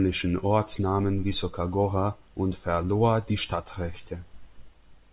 polnischen Ortsnamen "Wysoka Góra" und verlor die Stadtrechte.